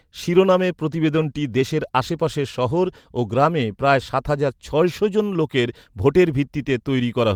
শিরোনামে প্রতিবেদনটি দেশের আশেপাশের শহর ও গ্রামে প্রায় সাত হাজার ছশো জন লোকের ভোটের ভিত্তিতে তৈরি করা